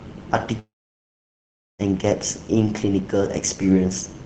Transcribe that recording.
articulate and gaps in clinical experience